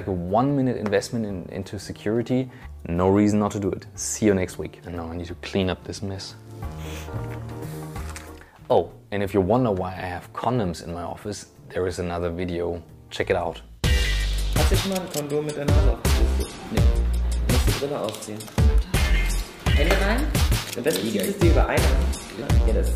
a one minute investment in, into security. No reason not to do it. See you next week. And now I need to clean up this mess. Oh, and if you wonder why I have condoms in my office, There is another video. Check it out. Hast du schon mal ein Kondom mit der Nase aufgeschüttet? Nee. Du musst die Brille aufziehen. Hände rein. Am besten schießt es dir über eine. Ja, das